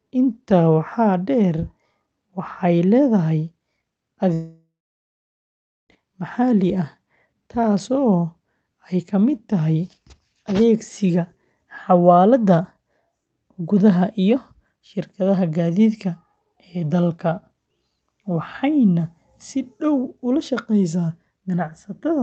Intaa waxaa dheer, waxay leedahay maxalli ah, taasoo ay ka mid tahay adeegsiga xawaaladaha gudaha iyo shirkadaha gaadiidka ee dalka, waxayna si dhow ula shaqaysaa ganacsatada yaryar iyo kuwa